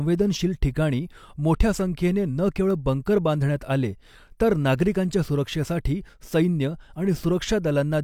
संवेदनशील ठिकाणी मोठ्या संख्येने न केवळ बंकर बांधण्यात आले तर नागरिकांच्या सुरक्षेसाठी सैन्य आणि सुरक्षा दलांना